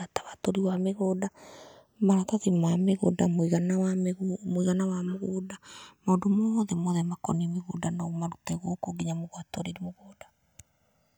ta watũri wa mĩgũnda, maratathi ma mĩgũnda, mũigana wa mũgũnda , maũndũ mothe mothe makoniĩ mĩgũnda no ũmarute gũkũ nginya gũatũrĩrwo mũgũnda.